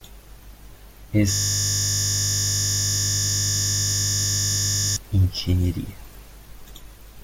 Es Ingeniería.